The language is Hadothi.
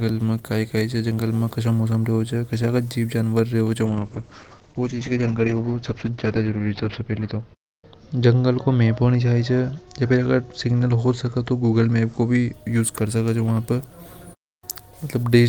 में कई कई च। जंगल क्या मौसम रेवे च जानवर रेवे च भ पे वो सबसे ज्यादा जरूरी च जंगल को माप होनी चाहिए या जो सके तो वो भी यूएस कर